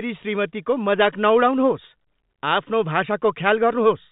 श्रीमतीको मजाक नउडाउनुहोस्! आफ्नो भाषाको ख्याल गर्नुहोस्!